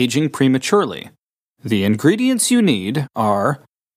aging prematurely. The ingredients you need are